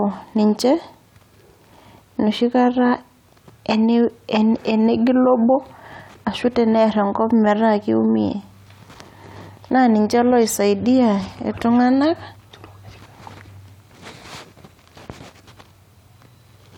ooretooninche tenegila obo ashu teniar enkop. Niche sii oisadia